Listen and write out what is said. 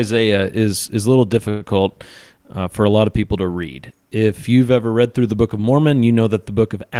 Isaiah is is a little difficult uh, for a lot of people to read. If you've ever read through the Book of Mormon, you know that the Book of